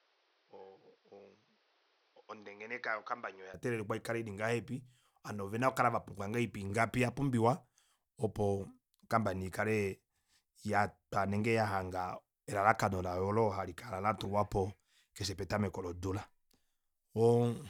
o- o- omutengenekwa wo comapany oya teelelika ile ili ngahelipi ovanhu ovena okukala vapumbwa ngahelipi ingapi yapumbiwa opo o comapany ikale yatwa ile yahanga elelakano layo olo hali kala latulwapo keshe petameko lodula oo